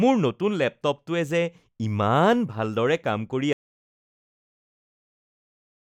মোৰ নতুন লেপটপটোৱে যে ইমান ভালদৰে কাম কৰি উৎফুল্লিত